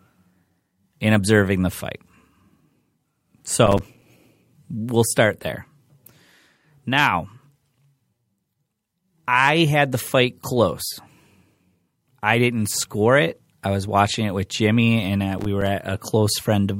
and observing the fight. So we'll start there. Now, I had the fight close. I didn't score it. I was watching it with Jimmy, and uh, we were at a close friend of